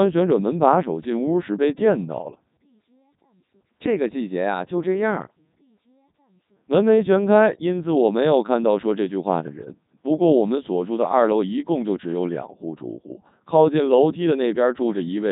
旋转门把手进屋时被电到了。这个季节呀，就这样。门没全开，因此我没有看到说这句话的人。不过，我们所住的二楼一共就只有两户住户。靠近楼梯的那边住着一位